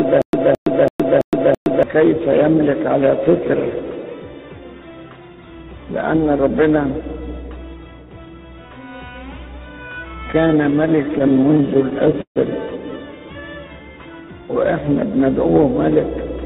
وكيف يملك على فكره لأن ربنا كان ملكا منذ الأزل وإحنا بندعوه ملك